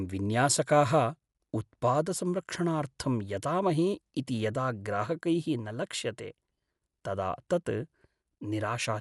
विन्यासकाः उत्पादसंरक्षणार्थं यतामहे इति यदा ग्राहकैः न लक्षयते तदा तत् निराशाजनकं